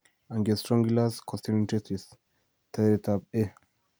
Angiostrongylus costaricensis, teretab A